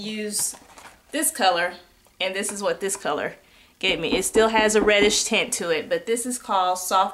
use this color and this is what this color get me. It still has a reddish tint to it, but this is called Soft